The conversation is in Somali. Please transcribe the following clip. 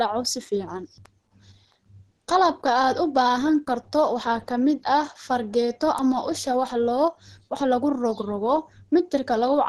udaco saficaan. Qalabka aad u bahan karto waxa kamid aah fargeeto ama usha wax lagu rogrogo, metreka